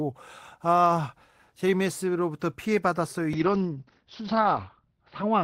아, JMS로부터 피해받았어요. 이런 수사 상황